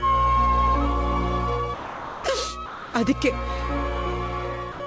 ಅದಕ್ಕೆ